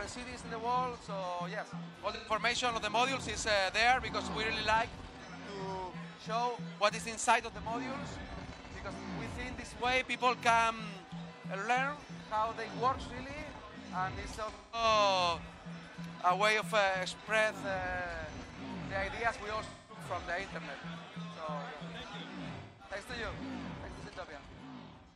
cities in the world. So yes, all the information of the modules is uh, there because we really like show what is inside of the modules because we think this way people can learn how they work really and it's also a way of uh, express uh, the ideas we also took from the internet. So, thanks to you. Thanks to Synthtopia.